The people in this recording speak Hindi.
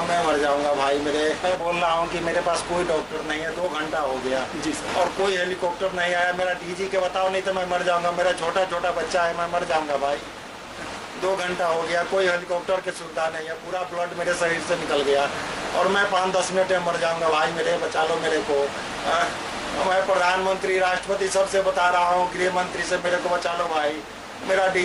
मैं मर जाऊंगा भाई मेरे मैं बोल रहा हूँ कि मेरे पास कोई डॉक्टर नहीं है दो घंटा हो गया जी और कोई हेलीकॉप्टर नहीं आया मेरा डीजी के बताओ नहीं तो मैं मर जाऊंगा मेरा छोटा छोटा बच्चा है मैं मर जाऊंगा भाई दो घंटा हो गया कोई हेलीकॉप्टर की सुविधा नहीं है पूरा ब्लड मेरे शरीर से निकल गया और मैं पाँच दस मिनट में मर जाऊंगा भाई मेरे बचा लो मेरे को आ? मैं प्रधानमंत्री राष्ट्रपति सब से बता रहा हूँ गृह मंत्री से मेरे को बचा लो भाई मेरा